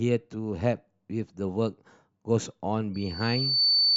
here to help with the work goes on behind